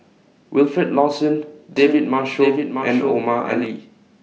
Wilfed Lawson David Marshall and Omar Ali